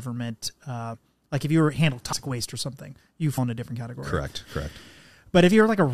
government, um, like if you were handle toxic waste or something, you fall in a different category. Correct. Correct. But if you're like a